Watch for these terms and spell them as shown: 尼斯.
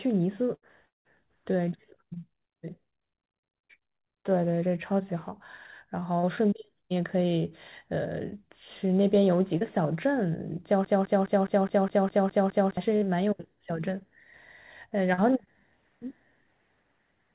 去尼斯，对，对对，这超级好。然后顺便你也可以，呃，去那边有几个小镇，叫是蛮有名的小镇。